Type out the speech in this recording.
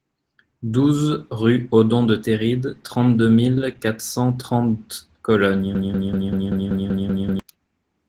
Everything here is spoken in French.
douze rue Odon de Terride, trente-deux mille quatre cent trente Cologne